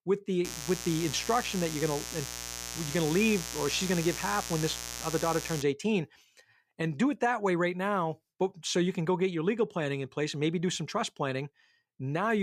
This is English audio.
with the with the instruction that you're going to you're going to leave or she's going to give half when this other daughter turns 18 and do it that way right now but so you can go get your legal planning in place and maybe do some trust planning now you